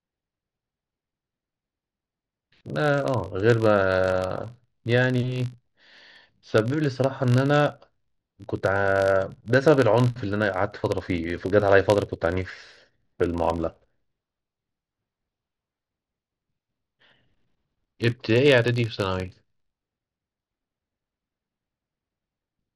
آه آه، غير بقى يعني سبب لي الصراحة إن أنا كنت ع- ده سبب العنف اللي أنا قعدت فترة فيه جت عليا فترة كنت عنيف في المعاملة ابتدائي إعدادي في ثانوي